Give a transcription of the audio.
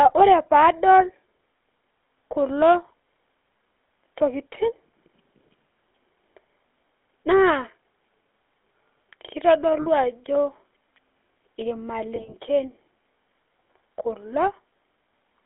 ore pee adol kulo tokitin, naa kitodolu ajo ilamalenken kulo,